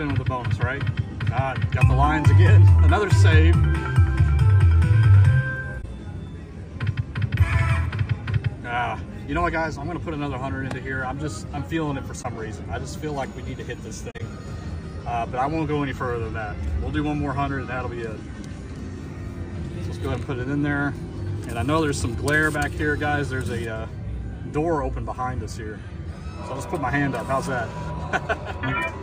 with the bonus, right? God, got the lines again. Another save. Ah you know what guys, I'm gonna put another 100 into here. I'm just, I'm feeling it for some reason. I just feel like we need to hit this thing. Uh, but I won't go any further than that. We'll do one more 100 and that'll be it. So let's go ahead and put it in there. And I know there's some glare back here, guys. There's a uh, door open behind us here. So let's put my hand up. How's that?